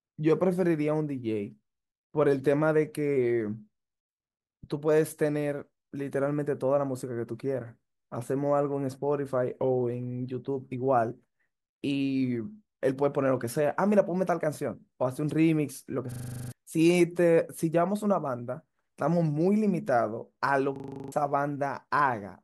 yo preferiría un DJ por el tema de que tú puedes tener literalmente toda la música que tú quieras. Hacemos algo en Spotify o en YouTube igual. y él puede poner lo que sea. Ah, mira, ponme tal canción o hace un remix, lo que Si, te, si llevamos una banda, estamos muy limitados a lo esa banda haga,